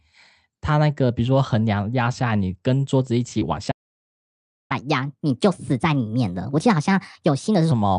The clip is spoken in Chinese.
它那个比如说横梁压下来，你跟桌子一起往下压，你就死在里面了。我记得好像有新的是什么